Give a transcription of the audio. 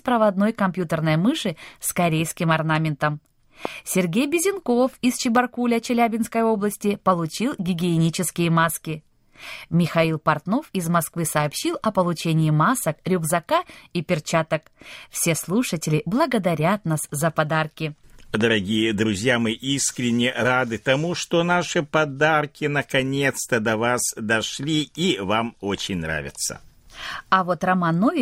беспроводной компьютерной мыши с корейским орнаментом. Сергей Безенков из Чебаркуля Челябинской области получил гигиенические маски. Михаил Портнов из Москвы сообщил о получении масок, рюкзака и перчаток. Все слушатели благодарят нас за подарки. Дорогие друзья, мы искренне рады тому, что наши подарки наконец-то до вас дошли и вам очень нравятся. А вот Роман